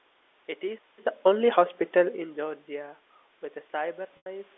It is the only hospital in Georgia with a Cyberknife